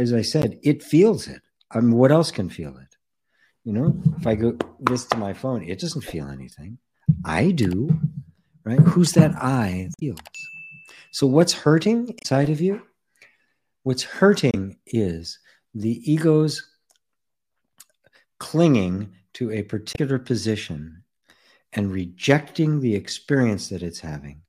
I said, it feels it. I mean, what else can feel it? You know, if I go this to my phone, it doesn't feel anything. I do, right? Who's that I feels? So, what's hurting inside of you? What's hurting is the ego's clinging to a particular position and rejecting the experience that it's having,